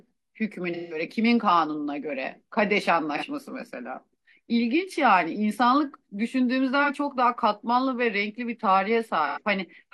hükmüne göre, kimin kanununa göre? Kadeş Anlaşması mesela. İlginç yani. İnsanlık düşündüğümüzden çok daha katmanlı ve renkli bir tarihe sahip. Hani